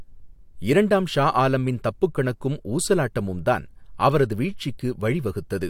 இரண்டாம் ஷா ஆலமின் தப்புக் கணக்கும் ஊசலாட்டமும் தான் அவரது வீழ்ச்சிக்கு வழிவகுத்தது.